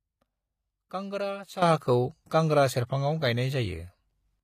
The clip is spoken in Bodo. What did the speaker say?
कांगड़ा साहाखौ कांगड़ा सेरफाङाव गायनाय जायो। ।